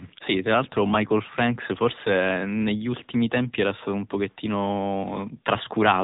Sì, tra l'altro Michael Franks forse negli ultimi tempi era stato un pochettino trascurato